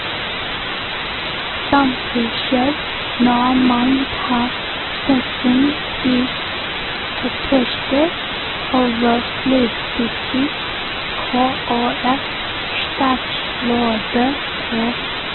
Sånt skjer når man tar hensyn til ateister, overflødige KrF-statsråder og